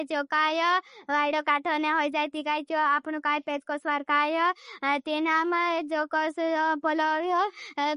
जो काई वाईड़ो काठोने होई जायती। काई जो आपनो काई पेजकोस स्वागत काई। तेरें अम जो कोस पलग